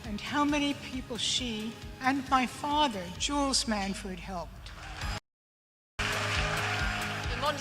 and how many people she and my father, Jules Manford, helped. The